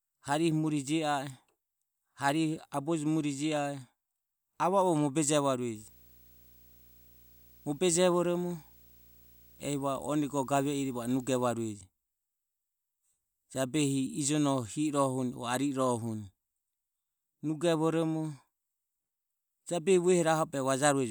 Harihu murie je a e harihe. aboje murie je a e avo avoho mobejevarueje. Mobejevoromo ehi va o one ga gave ire va nugarueje. Jabehi ijono hi i rohohuni o ari i rohohuni nugevoromo jabehi vuehore aho o behe vajarueje